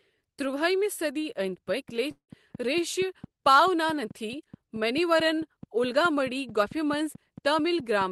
تُرٛوٲیمہِ صٔدی أنٛدۍ پٔکۍ، لیٚچھ ریشہِ پاونانتھی منیورَن اُلگامڈھی گۄپھ منٛز تامل گرٛامرس